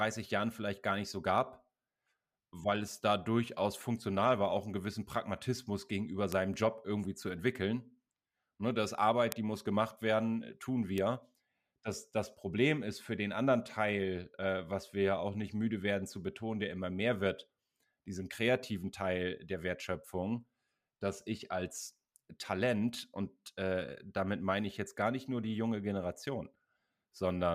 30 Jahren vielleicht gar nicht so gab, weil es da durchaus funktional war, auch einen gewissen Pragmatismus gegenüber seinem Job irgendwie zu entwickeln. Ne, das Arbeit, die muss gemacht werden, tun wir das, das Problem ist für den anderen Teil, äh, was wir ja auch nicht müde werden zu betonen, der immer mehr wird, diesen kreativen Teil der Wertschöpfung, dass ich als Talent, und äh, damit meine ich jetzt gar nicht nur die junge Generation, sondern,